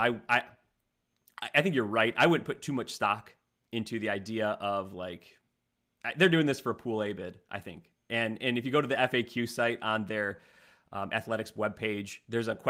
I, I, I think you're right. I wouldn't put too much stock into the idea of like they're doing this for a pool A bid, I think. And and if you go to the FAQ site on their um, athletics webpage, there's a